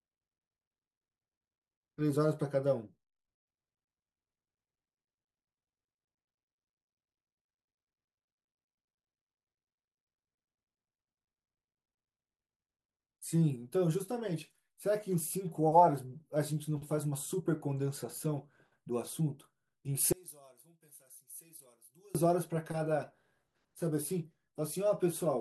três horas para cada um. Sim, então, justamente, será que em cinco horas a gente não faz uma super condensação do assunto? Em seis horas, vamos pensar assim, seis horas, duas horas para cada, sabe assim? Fala Assim, ó, pessoal,